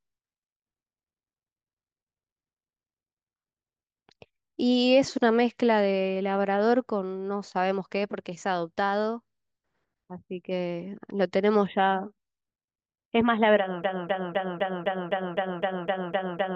Y es una mezcla de labrador con no sabemos qué porque es adoptado, así que lo tenemos ya. Es más labrador.